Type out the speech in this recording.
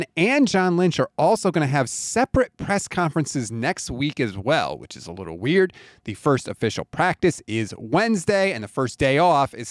and John Lynch are also going to have separate press conferences next week as well, which is a little weird. The first official practice is Wednesday, and the first day off is